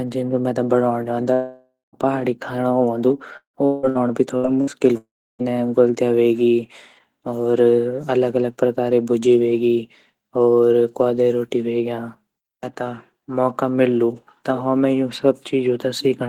छिन जु मेते बडोड़ नी औन्दु पहाड़ी खांडो वोंदु उ थोड़ा बडोड़ भी मुश्किल जने ग्वाल्थ्य वेगि होर अलग-अलग प्रकारे भुज्जी वेगि होर कोव्दे रोटि वेगि अगर मेते मौका मिलु ता में ता मैं यूँ सब चीज़ो ते